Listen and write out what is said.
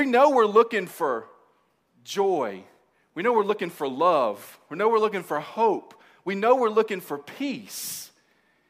know we're looking for joy, we know we're looking for love, we know we're looking for hope, we know we're looking for peace.